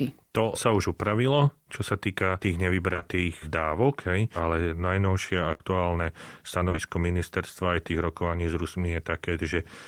To sa už upravilo, čo sa týka tých nevybratých dávok, hej, ale najnovšie aktuálne stanovisko ministerstva aj tých rokovaní s Rusmi je také, že